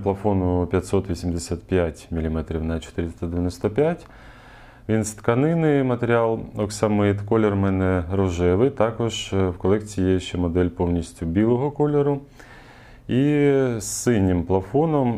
плафону 585 мм на 495 Він з тканини, матеріал оксамит, колір в мене рожевий. Також е, в колекції є ще модель повністю білого кольору. І з синім плафоном,